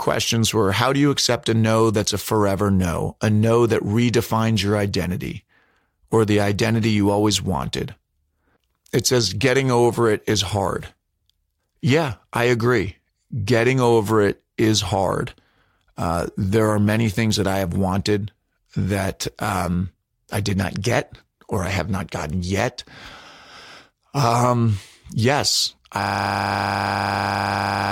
questions were how do you accept a no that's a forever no, a no that redefines your identity or the identity you always wanted? It says getting over it is hard. Yeah, I agree. Getting over it is hard. Uh, there are many things that I have wanted that um, I did not get or I have not gotten yet. Um, yes, I